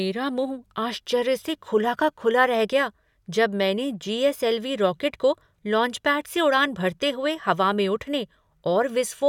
मेरा मुँह आश्चर्य से खुला का खुला रह गया जब मैंने जी.एस.एल.वी. रॉकेट को लॉन्चपैड से उड़ान भरते हुए हवा में उठने और विस्फोट